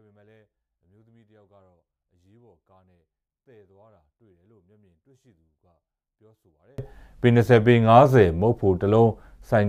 ့ပေမဲ့လည်းအမျိုးသမီးတစ်ယောက်ကတော့အရေးပေါ်ကားနဲ့တည်သွားတာတွေ့တယ်လို့မျက်မြင်တွေ့ရှိသူကပြောဆိုပါတယ်။ပင်20ပေ90မုတ်ဖို့တစ်လုံးဆိုင်